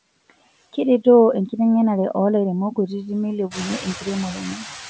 Keretoo enkitengenare oo lairemok kutiti meilepunyie enkiremore enye.